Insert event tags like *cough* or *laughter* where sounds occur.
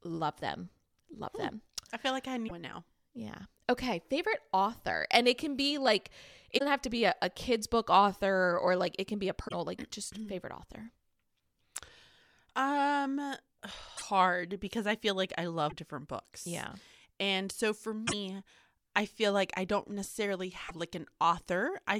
love them. Love hmm. them. I feel like I need one now. Yeah. Okay, favorite author. And it can be like, it have to be a, a kid's book author or like it can be a personal, like just mm-hmm. favorite author. Um, *sighs* hard because I feel like I love different books. Yeah. And so for me, I feel like I don't necessarily have like an author.